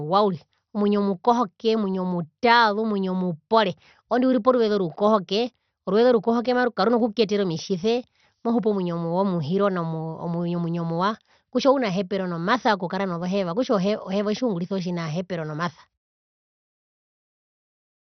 muwa uriri omwinyo mukohoke omwinyo omutaazu omwinyo omupore orondu uri poruveze orukohoke oruveze orukohoke karuna kukuyetera omitjise mohupu omwinyo omuwa omuhirona omwinyo muwa okutja ounahepero nomasa okukara nozoheva okutja oheva otjiungurisiwa otjinahepero nomasa.